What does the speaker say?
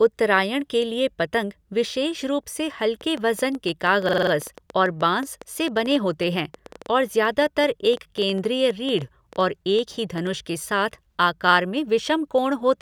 उत्तरायण के लिए पतंग विशेष रूप से हल्के वज़न के कागज़ और बाँस से बने होते हैं और ज़्यादातर एक केंद्रीय रीढ़ और एक ही धनुष के साथ आकार में विषमकोण होते